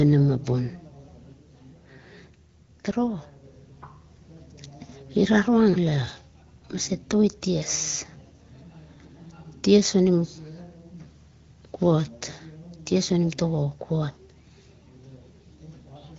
maionamabim. Tuo irarung la maset oit ties, ties onim kuot, ties onim tago kuot